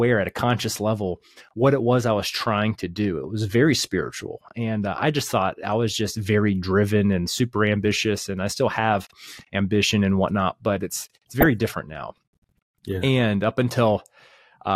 at a conscious level what it was I was trying to do. It was very spiritual, and uh, I just thought I was just very driven and super ambitious, and I still have ambition and whatnot, but it's it's very different now. Yeah. And up until uh,